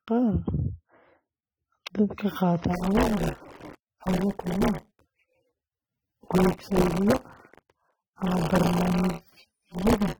qaar dadka qaata amaahda ay la kulmaan website-yada ama barnaamijyada